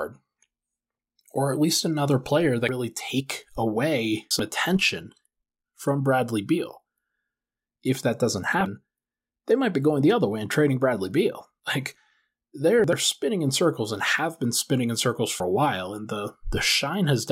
or at least another player that really take away attention from Bradley Beal if that doesn't happen, they might be going the other way and trading Bradley Beal. Like they're spinning in circles and have been spinning in circles a while, and the the shine has